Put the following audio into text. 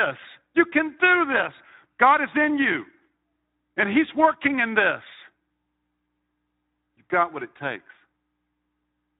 this. You can do this. God is in you, and He's working in this got what it takes.